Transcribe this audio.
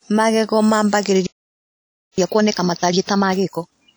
Magego magaambĩrĩria kuoneka matariĩ ta ma gĩko.